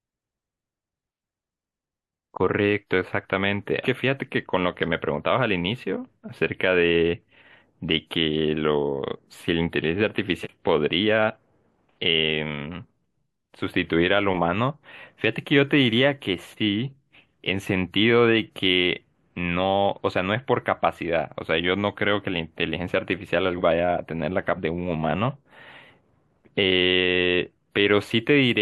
Correcto, exactamente. que fíjate que con lo que me preguntabas al inicio acerca de, de que lo, si la inteligencia artificial podría em, sustituir al humano, fíjate que yo te diría que sí, en sentido de que no, o sea, no es por capacidad. O sea, yo no creo que la inteligencia artificial alguna vaya a tener la de un humano eh, pero sí te diré